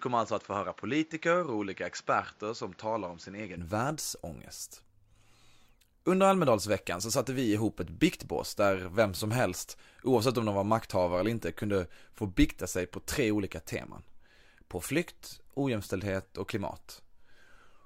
kommer alltså att få höra politiker och olika experter som talar om sin egen världsångest. Under Almedalsveckan så satte vi ihop ett biktbås där vem som helst, oavsett om de var makthavare eller inte, kunde få bikta sig på tre olika teman. På flykt, ojämställdhet och klimat.